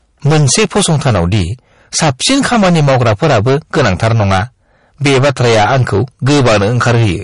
मोनसे फसंथानावदि साबसिन खामानि मावग्राफोराबो गोनांथार नङा, बे बाथ्राया आंखौ गोबानो ओंखारहोयो।